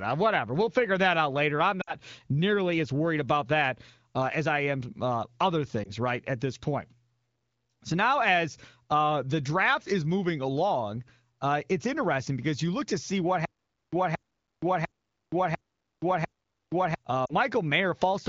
out. Whatever. We'll figure that out later. I'm not nearly as worried about that uh, as I am uh, other things, right, at this point. So now, as uh, the draft is moving along, uh, it's interesting because you look to see what Uh, Michael Mayer falls